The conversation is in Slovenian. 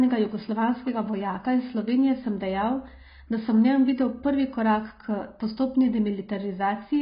jugoslovanskega vojaka iz Slovenije sem dejal, da sem v njem videl prvi korak k postopni demilitarizaciji